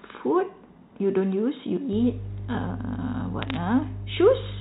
food you don't use you eat uh what ah shoes